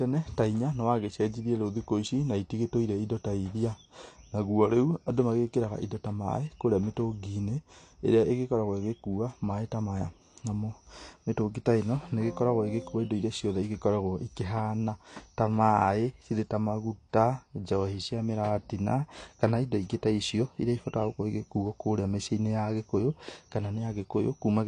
tene ta inya nĩ wagĩcenjĩrie rĩu thikũ ici na itigĩtũire indo ta ĩrĩa, nagũo rĩu andũ magĩkĩraga indo ta maĩ kũrĩa mĩtũngi-inĩ ĩrĩa ĩgĩkoragwo ĩgĩkũa maĩ ta maya namo mĩtũngi ta ĩno nĩ ĩgĩkoragwo ĩgĩkũa indo ĩrĩa ciothe ikoragwo ikĩhana ta maĩ cĩrĩ ta maguta ,njohi cia mĩratina kana indo ingĩ ta icio irĩa ibataraga gũkorwo igĩkũo kũrĩa mĩciĩ-inĩ ya agĩkũyũ kana nĩ agĩkũyũ kũma